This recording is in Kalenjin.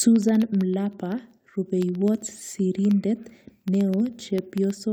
Suzan Mlapa. Rupeiywot sirindet neooChepyoso